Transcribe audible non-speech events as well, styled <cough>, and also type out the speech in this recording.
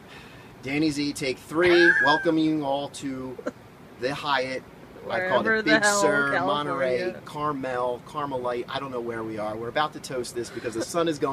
Danny Z, take three. <laughs> Welcome you all to the Hyatt. I call it Big hell, Sur, California. Monterey, Carmel, Carmelite. I don't know where we are. We're about to toast this because the sun is going